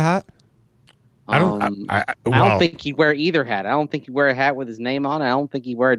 hat? I don't. Um, I, I, well, I, don't think he'd wear either hat. I don't think he'd wear a hat with his name on. it. I don't think he'd wear a